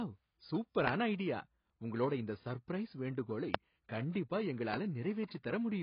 சூப்பரான ஐடியா! உங்களோட இந்த சர்ப்ரைஸ் வேண்டுகோளை கண்டிப்பா எங்களால நிறைவேற்றித் தர முடியும்